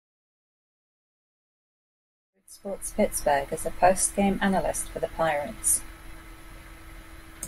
Macha frequently appears on Root Sports Pittsburgh as a postgame analyst for the Pirates.